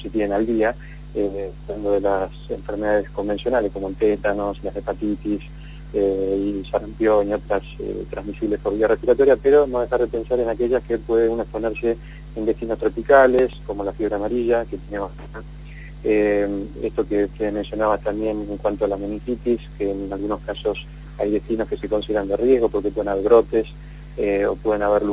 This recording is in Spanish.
se tienen al día, eh, hablando de las enfermedades convencionales como el tétanos, la hepatitis y sarampión y otras transmisibles por vía respiratoria, pero no dejar de pensar en aquellas que pueden exponerse en destinos tropicales, como la fiebre amarilla, que tenemos eh, esto que, mencionaba mencionabas también en cuanto a la meningitis, que en algunos casos hay destinos que se consideran de riesgo porque pueden haber brotes eh, o pueden haber